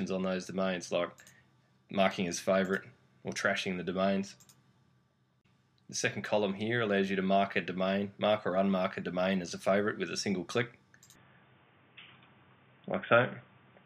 on those domains, like marking as favorite or trashing the domains. The second column here allows you to mark a domain, mark or unmark a domain as a favorite with a single click, like so.